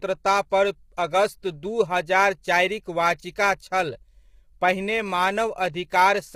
पर अगस्त दू हजार चारिक वाचिका छल पहिने मानवअधिकार